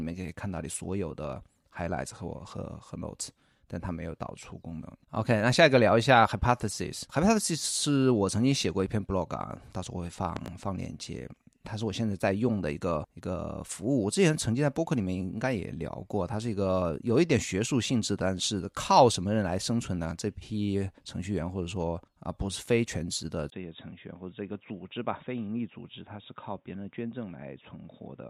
里面可以看到你所有的 Highlight s 和我和和 Notes。但它没有导出功能。OK，那下一个聊一下 Hypothesis。Hypothesis 是我曾经写过一篇 blog，啊，到时候我会放放链接。它是我现在在用的一个一个服务。我之前曾经在播客里面应该也聊过，它是一个有一点学术性质，但是靠什么人来生存呢？这批程序员或者说啊不是非全职的这些程序员或者这个组织吧，非盈利组织，它是靠别人的捐赠来存活的。